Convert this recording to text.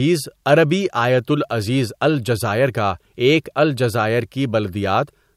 عربی آيت لعزيز الجزائر کا ایک الجزائر کی بلدیات